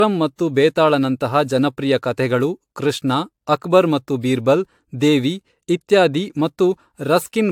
ಮತ್ತು ಭೇತಾಳ ನಂತಹ ಜನಪ್ರಿಯ ಕಥೆಗಳು, ಕೃಷ್ಣ, ಅಕ್ಬರ್ ಮತ್ತು ಬೀರ್ಬಲ್, ದೇವಿ ಇತ್ಯಾದಿ ಮತ್ತು ರಸ್ಕಿನ್